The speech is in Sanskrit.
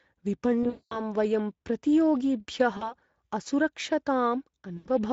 विपण्यां वयं प्रतियोगिभ्यः असुरक्षतां अन्वभवाम।